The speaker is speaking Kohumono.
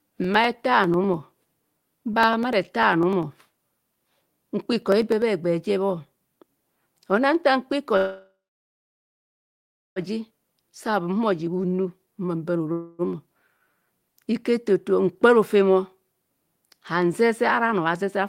mma ete anum bha mar ete anum. O mkpe iko ibe bha egbeje bho. Onang nta mkpe iko ji sa bhumor bhinur ma ban orom. Iko eto eto mkpa rojem o, hanzezea ara bhanoo, ehazezea